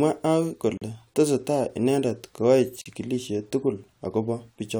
hawi kole tesetai inendet koei chikilishet tugul. akobo